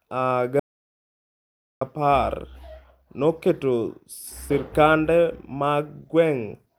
2010 noketo sirkande mag gwenge